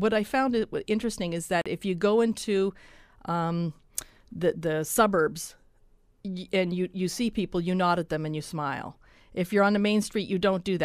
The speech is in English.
What I found interesting is that if you go into um, the the suburbs and you you see people, you nod at them and you smile. If you're on the main street, you don't do